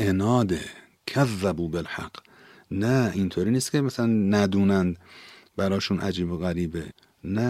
اناده کذبو بالحق نه اینطوری نیست که مثلا ندونند براشون عجیب و غریبه نه